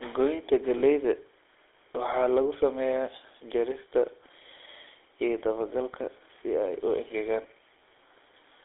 Goynta galleyda waxaa lagu sameeyaa jarista iyo daba-galka si ay u engegaan.